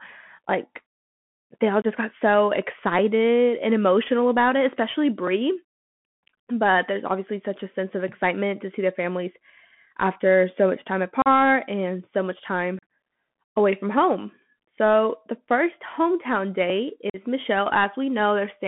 Like, they all just got so excited and emotional about it, especially Brie. But there's obviously such a sense of excitement to see their families after so much time apart and so much time away from home. So the first hometown day is Michelle. As we know, they're staying